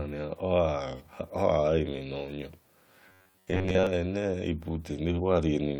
ogha a e mhi nor yon enibube newarie